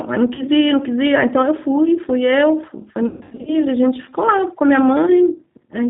Aí não quis ir, não quis ir. Aí Então eu fui, fui eu, fu- foi minha filha, a gente ficou lá com a minha mãe. Aí